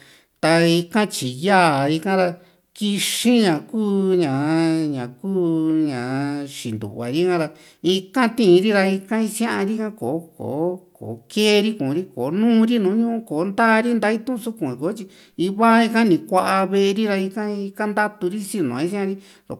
ta ika tyi íyaa ika ra kixi´n ña kuu ña ña kuu ñaa xintuva ri ka ra ika tii´n ri ra ika isia´ri ka kò´o kò´o kee ri kuuri kò´o nri nu ñu´u ko ntari nta itu´n suku kò´o tyi ivaa ika ni kua ve´e ri ra ika ika ntaturi sinua isia´ri so